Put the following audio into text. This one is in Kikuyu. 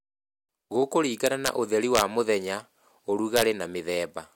Gũkũringana na ũtheri wa mũthenya, ũrugali na mĩthemba